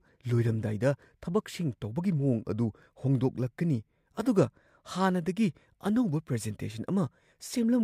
ꯂꯣꯏꯔꯝꯗꯥꯏꯗ ꯊꯕꯛꯁꯤꯡ ꯇꯧꯕꯒꯤ ꯃꯋꯣꯡ ꯑꯗꯨ ꯍꯣꯡꯗꯣꯛꯂꯛꯀꯅꯤ ꯑꯗꯨꯒ ꯍꯥꯟꯅꯗꯒꯤ ꯑꯅꯧꯕ ꯄ꯭ꯔꯖꯦꯟꯇꯦꯁꯟ ꯑꯃ ꯁꯦꯝꯂꯝꯒꯅꯤ